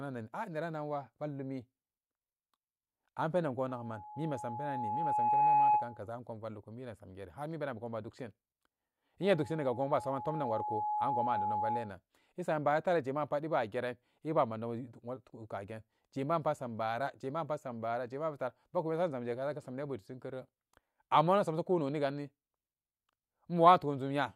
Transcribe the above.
sara ati nerananwu vallumi an penden gon naguman miimee sam penanni, miimee sam gerane makaranta kan kaza angon valliku miden sam gerani hanmiden bekombadukshin. innye e dukshiniga gon bo a saman tomde wariko angonma a nedon vallinan esam baara taara aje maput ebageran ebamandon etugu kagen jee mapasam baara jee mapa sumbaara jee mapatara kaga sam nebu dittin keurere amma enosamso kononi ganni ma wuu toon jum nya